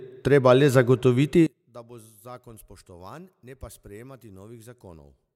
treba le zagotoviti, da bo zakon spoštovan, ne pa sprejemati novih zakonov.